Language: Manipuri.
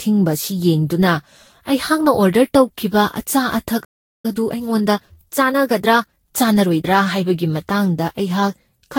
ꯑꯊꯤꯡꯕ ꯑꯁꯤ ꯌꯦꯡꯗꯨꯅ ꯑꯩꯍꯥꯛꯅ ꯑꯣꯔꯗꯔ ꯇꯧꯈꯤꯕ ꯑꯆꯥ ꯑꯊꯛ ꯑꯗꯨ ꯑꯩꯉꯣꯟꯗ ꯆꯥꯟꯅꯒꯗ꯭ꯔꯥ ꯆꯥꯟꯅꯔꯣꯏꯗ꯭ꯔꯥ ꯍꯥꯏꯕꯒꯤ ꯃꯇꯥꯡꯗ ꯑꯩꯍꯥꯛ